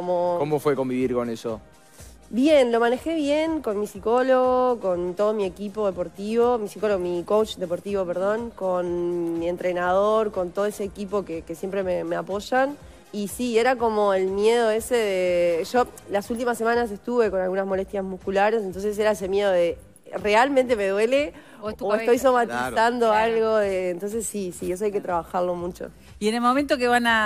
como... ¿Cómo fue convivir con eso? Bien, lo manejé bien con mi psicólogo, con todo mi equipo deportivo, mi psicólogo, mi coach deportivo, perdón, con mi entrenador, con todo ese equipo que, siempre me, apoyan. Y sí, era como el miedo ese de... Yo las últimas semanas estuve con algunas molestias musculares, entonces era ese miedo de, ¿realmente me duele? O, estoy somatizando algo. entonces sí, sí, eso hay que trabajarlo mucho. Y en el momento que van